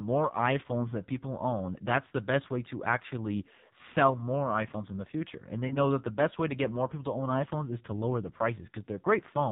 more iPhones that people own that's the best way to actually sell more iPhones in the future and they know that the best way to get more people to own iPhones is to lower the prices because they're great phones